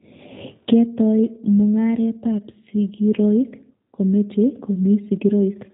Ketoi mung'aret ap.sigiroik komechei komii sigiroik.